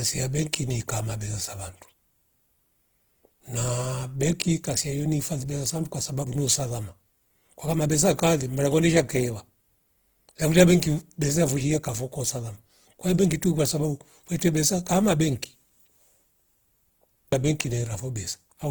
Kasi ya benki ni kaba besa vandu na benki kasi ya yuni fazibia nasam kwasababu mwe sashazama kwala mabesa kali mrekolisha tewa nalisha benki vu besa vushie kavoko kosava kwai benki tu kwasababu yete besa kama benki. Abenki rela vo besa au